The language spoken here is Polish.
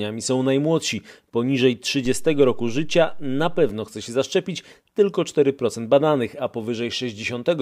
są najmłodsi. Poniżej 30 roku życia na pewno chce się zaszczepić tylko 4% badanych, a powyżej 60